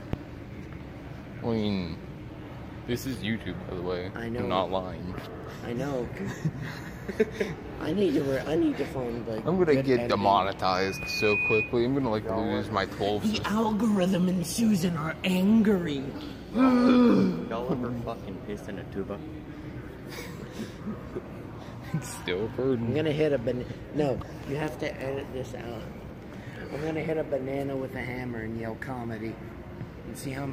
I mean, this is YouTube, by the way. I know. I'm not lying. I know. I need to. I need to find like. I'm gonna get editing. demonetized so quickly. I'm gonna like lose my 12. The algorithm and Susan are angry. Y'all ever fucking pissed in a tuba? it's still a I'm gonna hit a banana. No, you have to edit this out. I'm gonna hit a banana with a hammer and yell comedy, and see how